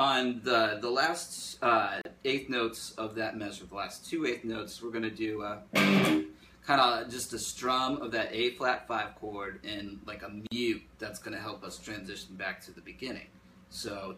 on the, the last uh, eighth notes of that measure, the last two eighth notes, we're going to do uh, kind of just a strum of that A flat 5 chord and like a mute that's going to help us transition back to the beginning. So